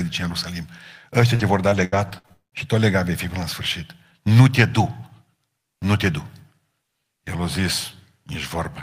predici în Ierusalim, ăștia te vor da legat și tot legat vei fi până la sfârșit. Nu te du. Nu te du. El a zis, nici vorbă.